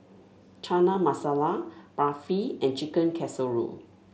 Chana Masala Barfi and Chicken Casserole